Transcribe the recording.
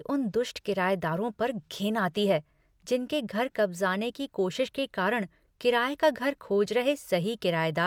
उन दुष्ट किरायेदारों पर घिन आती है जिनके घर कब्जाने की कोशिश के कारण किराए का घर खोज रहे सही किरायेदार